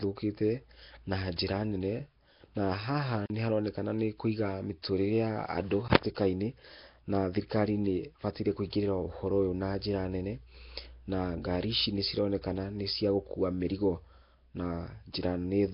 cithũkĩte na njĩra nene na haha nĩharonekana nĩ kũiga mĩtũrĩre ya andũ hatĩka-inĩ na thirikari nĩĩbataire kũingĩrĩra ũhoro ũyũ na njĩra nene, na ngari ici nĩcironekana nĩ cia gũkuua mĩrigo na njĩra nĩ